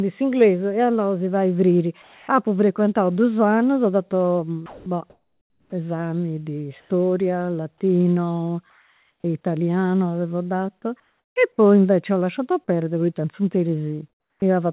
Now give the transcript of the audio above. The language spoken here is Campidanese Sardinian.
s'inglesu est andau a si fai friri. Apu frequentau dus annus ho dato bah esami di storia, latino, italiano, avevo dato, e poi invece ho lasciato perdere poita in s'interis a